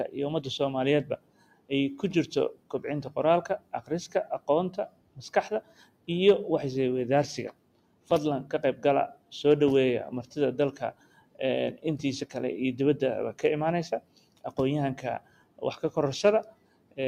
iyo ummadda soomaaliyeedba ay ku jirto kobcinta qoraalka akhriska aqoonta maskaxda iyo waxisweydaarsiga fadlan ka qayb gala soo dhaweeya martida dalka intiisa kale iyo dibaddaba ka imaanaysa aqoon-yahanka wax ka kororsada